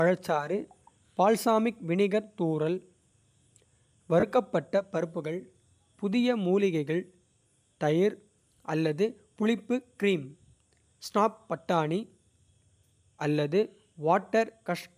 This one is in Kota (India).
பழச்சாறு balsamic vinegar தூறல். வறுக்கப்பட்ட பருப்புகள் புதிய மூலிகைகள். தயிர் அல்லது புளிப்பு கிரீம் ஸ்னாப் பட்டாணி. அல்லது வாட்டர் கஷ்கொட்டை